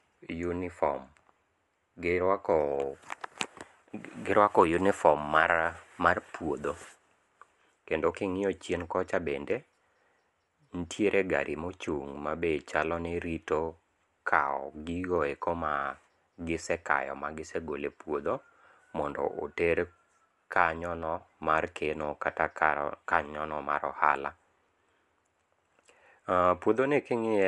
yunifom girwako yunifom mar puodho, kendo king'iyo chien kocha bende nitiere gari mochung' ma be chalo ni rito kawo gigo eko magisekayo magisegolo e puodho mondo oter kanyono mar keno kata kanyono mar ohala. Puodhoni king'iye